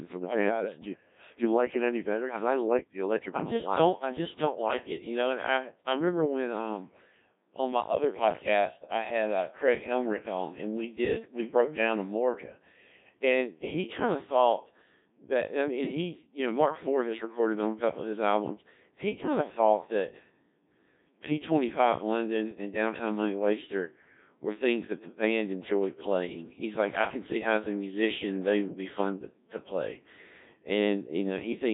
from the band. So do, you, do you, like it any better? Because I, I, like the electric. I just don't. I just don't like it. You know, and I I remember when um on my other podcast, I had uh, Craig Helmrich on, and we did we broke down Amorica, and he kind of thought that I mean, and he you know Marc Ford has recorded on a couple of his albums. He kind of thought that P twenty five London and Downtown Money Waster were things that the band enjoyed playing. He's like, I can see how as a musician they would be fun to, to play, and you know he thinks